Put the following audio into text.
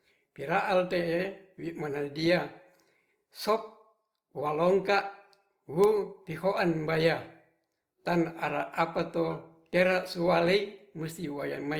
pira'al te'e wimanaldia sop walouka wuu pihoan baya tan ara apeto pere sualei musimuaian-muaian